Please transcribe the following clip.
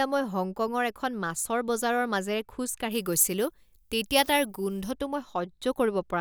মই হংকঙৰ এখন মাছৰ বজাৰৰ মাজেৰে খোজ কাঢ়ি গৈছিলোঁ, তেতিয়া তাৰ গোন্ধটো মই সহ্য কৰিব পৰা